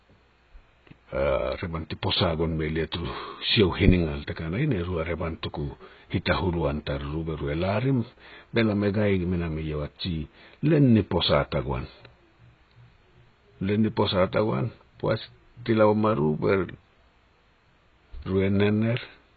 A revan ti posa gon me lia turu sia u hiningal te ka na ien e ru a revan tuku nitahul wan i tariru be ru e la rim be lam e gai me nam eiau a ji len ni posa tagoan. Len ni posa tagoan, poaj ti la ua ma ru be ru e nen er,